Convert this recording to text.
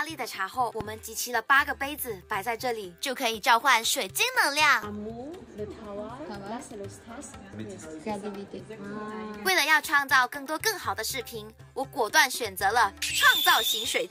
力的茶后，我们集齐了八个杯子摆在这里，就可以召唤水晶能量。为了要创造更多更好的视频，我果断选择了创造型水